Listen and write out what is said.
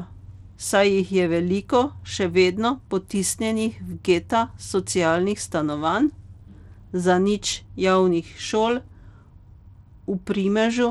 saj jih je veliko še vedno potisnjenih v geta socialnih stanovanj, zanič javnih šol, v primežu